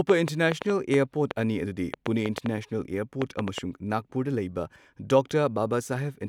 international airport ꯑꯅꯤ ꯑꯗꯨꯗꯤ Pune international airport ꯑꯃꯁꯨꯡ ꯅꯥꯒꯄꯨꯔꯗ ꯂꯩꯕ ꯗꯣꯛꯇꯔ ꯕꯕꯥꯁꯥꯍꯦꯕ